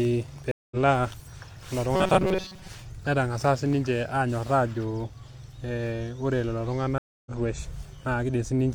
iladuo tunganak taruosh netangasa sininye anyoraa ajo ore lelo tunganak taruoish